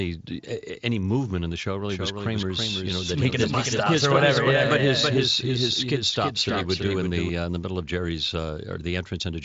only any movement in the show really was Kramer's you know that making he, the bus stops his, or whatever yeah but yeah. his his his skid stops sure. that he would do in the uh, in the middle of Jerry's uh, or the entrance into